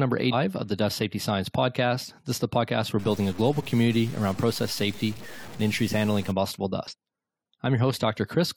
number 85 of the Dust Safety Science Podcast. This is the podcast where we're building a global community around process safety and industries handling combustible dust. I'm your host, Dr. Chris